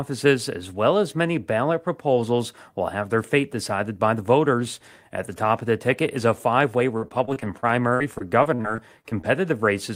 offices, as well as many ballot proposals, will have their fate decided by the voters. At the top of the ticket is a five way Republican primary for governor. Competitive races